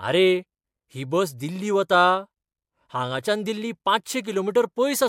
आरे! ही बस दिल्ली वता? हांगाच्यान दिल्ली पांचशी किलोमीटर पयस